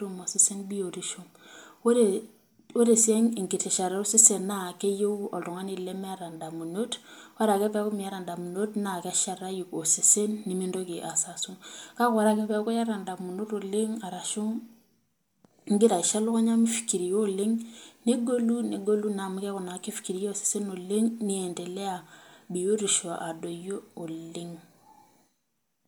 etum osesen biotisho. Ore ore sii ekiti shalan osesen naa keyieu oltungani lemeeta damunot ore ake pee eku miata damunot, na keshetayu osesen nimitoki asasu, kake ore ake pee eku yata damunot oooleng arshu igira aishu damunot mifikiria oooleng, negolu negolu amu keaku kegira osesen aifikiria oooleng, niendelea biotisho adoyio oooleng.